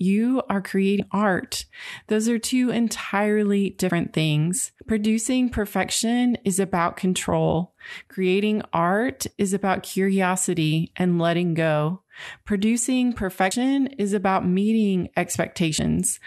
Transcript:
You are creating art. Those are two entirely different things. Producing perfection is about control. Creating art is about curiosity and letting go. Producing perfection is about meeting expectations.